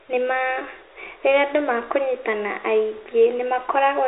rĩrĩa andũ mekũnyitana aingĩ nĩmakoragwo